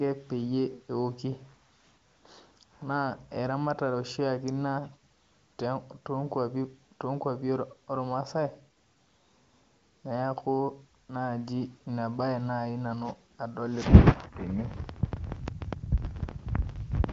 peyie na eramatare oshiake ina tonkwapi ormaasai neakuemba nai nai nadolita tene.